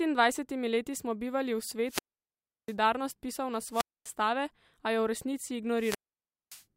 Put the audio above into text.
petindvajsetimi leti smo bivali v svetu, solidarnost pisal na zastave, a jo v resnici ignoriral.